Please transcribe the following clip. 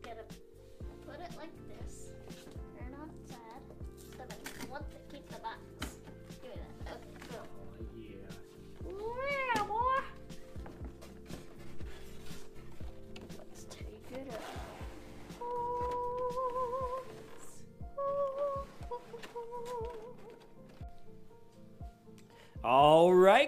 get to put it like this. Turn on its side. So that I want to keep the box. Give me that. Okay, cool. All right,